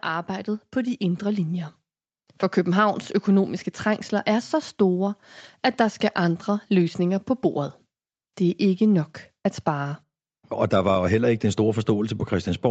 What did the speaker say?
arbejdet på de indre linjer. For Københavns økonomiske trængsler er så store, at der skal andre løsninger på bordet det er ikke nok at spare. Og der var jo heller ikke den store forståelse på Christiansborg,